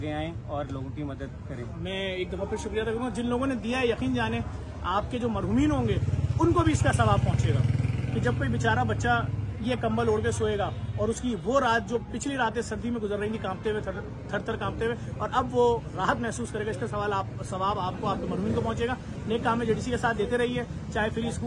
आगे आएँ और लोगों की मदद करें मैं एक दफ़ा फिर शुक्रिया करूँगा जिन लोगों ने दिया है यकीन जाने आपके जो मरहूमिन होंगे उनको भी इसका सवाब पहुँचेगा कि जब कोई बेचारा बच्चा ये कंबल ओढ़ के सोएगा और उसकी वो रात जो पिछली रातें सर्दी में गुजर रही थी कांपते हुए थर थर कांपते हुए और अब वो राहत महसूस करेगा इसका सवाल आप सवाब आपको आपके मरहूमिन को पहुंचेगा नेक काम है जेडीसी के साथ देते रहिए चाहे फ्री स्कूल